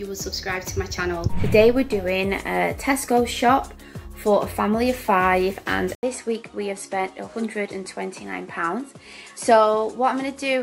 you would subscribe to my channel. Today we're doing a Tesco shop for a family of five and this week we have spent £129 so what I'm going to do